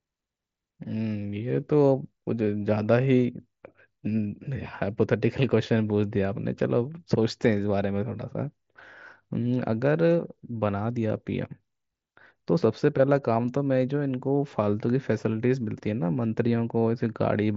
ये तो कुछ ज्यादा ही हाइपोथेटिकल क्वेश्चन पूछ दिया आपने चलो सोचते हैं इस बारे में थोड़ा सा हम्म, अगर बना दिया पीएम तो सबसे पहला काम तो मैं जो इनको फालतू की फैसिलिटीज मिलती है ना मंत्रियों को ऐसे गाड़ी